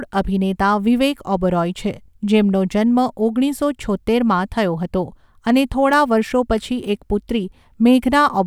અભિનેતા વિવેક ઓબેરોય છે, જેમનો જન્મ ઓગણીસો છોત્તેરમાં થયો હતો અને થોડા વર્ષો પછી એક પુત્રી મેઘના